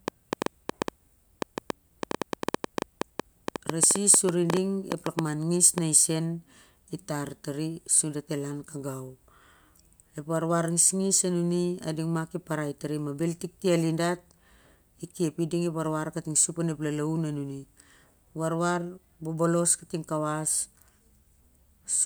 resis suiding ep lakman ngis na i tar tari su dat el lau ka gen, ep wa rwar ngis ading ki parai tari ma bel tik ti alin dat i kep iding ki ep warwar kating on ep lak un a nuni, warwar bobols kating kawas su